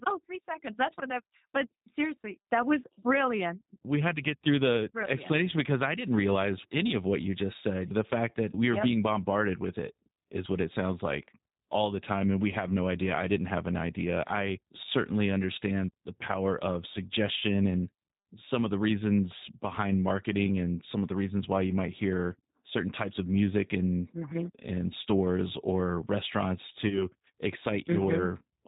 oh, three seconds. That's what that, but seriously, that was brilliant. We had to get through the brilliant. explanation because I didn't realize any of what you just said. The fact that we are yep. being bombarded with it is what it sounds like all the time. And we have no idea. I didn't have an idea. I certainly understand the power of suggestion and some of the reasons behind marketing and some of the reasons why you might hear certain types of music and mm-hmm. and stores or restaurants to excite mm-hmm. your